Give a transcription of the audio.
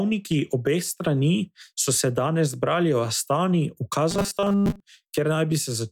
obeh strani so se danes zbrali v Astani v Kazahstanu, kjer naj bi se